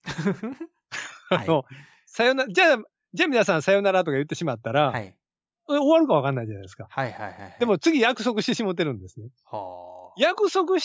あの、さよなら、じゃあ、じゃあ皆さんさよならとか言ってしまったら、はい。終わるかわかんないじゃないですか。はいはいはい、はい。でも次約束してしもてるんですね。はあ。約束し